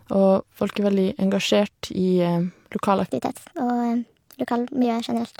Og folk er veldig engasjert i lokal aktivitet og lokalmiljøet generelt.